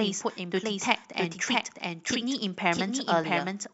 been put in place to detect and treat kidney impairment